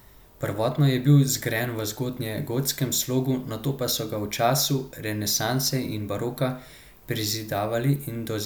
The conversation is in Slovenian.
Prvotno je bil zgrajen v zgodnjegotskem slogu, nato pa so ga v času renesanse in baroka prezidavali in